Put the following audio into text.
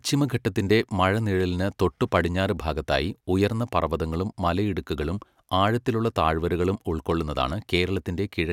പശ്ചിമഘട്ടത്തിന്റെ മഴനിഴലിന് തൊട്ടു പടിഞ്ഞാറ് ഭാഗത്തായി ഉയർന്ന പർവ്വതങ്ങളും മലയിടുക്കുകളും ആഴത്തിലുള്ള താഴ്വരകളും ഉൾക്കൊള്ളുന്നതാണ് കേരളത്തിന്റെ